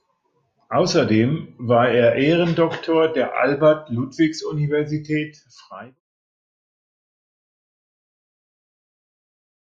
Außerdem war er Ehrendoktor der Albert-Ludwigs-Universität Freiburg und Ehrenbürger der Stadt Korntal.